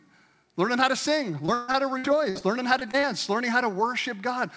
learning how to sing, learning how to rejoice, learning how to dance, learning how to worship God